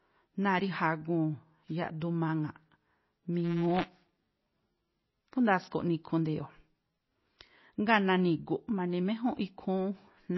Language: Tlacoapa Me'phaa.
náa̱ rí jagu̱u̱ yaꞌduun maŋa̱ꞌ miŋúúꞌ, phú ndasꞌko̱ꞌ nikhu nde̱yo̱o̱. Ngáa̱ nani̱gu̱ꞌ ma̱ni̱méjúnꞌ ikhúún,